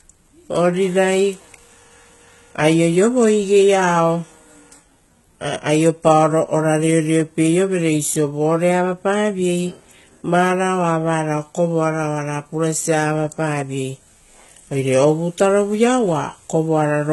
orirai, aioiovoi igei ao, aiopaoro ora reorepieiovere oisio vore avapaviei, varao a varao kovoara oara purasia avapaviei, oire ovutarovuia uva kovoara